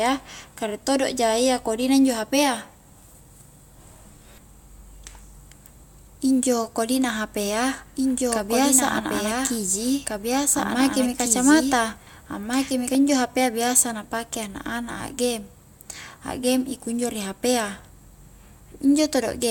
a, ka rie todo injo kodi na hp a injo kodi na hp a, ka biasa anak-anak ki ji ammake mi kacamata ka injo hp a biasa na pake anak-anak a gem, a gem i kunjo ri hp a, injo todo gem